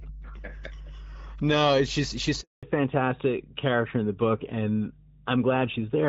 No, she's she's fantastic character in the book, and I'm glad she's there